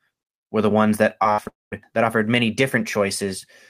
were the ones that offered that offered many different choices